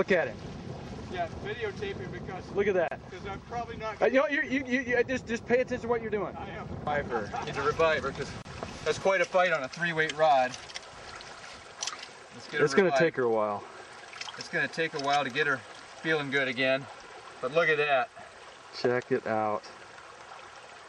Look at it. Yeah, videotaping because. Look at that. Because I'm probably not. Uh, you know, you, you, you, uh, just just pay attention to what you're doing. I am. Reviver. Need a reviver because that's quite a fight on a three-weight rod. Let's get. It's going to take her a while. It's going to take a while to get her feeling good again. But look at that. Check it out.